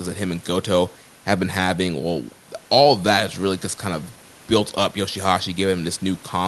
that him and Goto have been having. Well, all that has really just kind of built up Yoshihashi, gave him this new